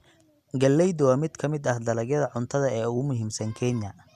Galleydu waa mid ka mid ah dalagyada cuntada ee ugu muhiimsan Kenya.